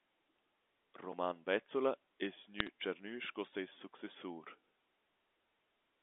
Roman Bezzola es gnü tschernü sco seis successur.